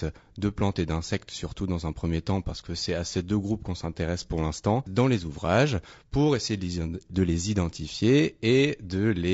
de plantes et d'insectes, surtout dans un premier temps, parce que c'est à ces deux groupes qu'on s'intéresse pour l'instant, dans les ouvrages, pour essayer de les identifier et de les